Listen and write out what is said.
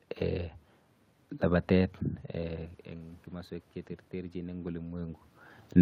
labatet en komoswek cheterterchin en ulimwengu,